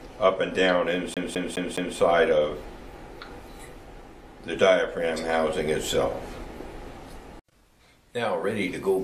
up and down inside of the diaphragm housing itself. Now ready to go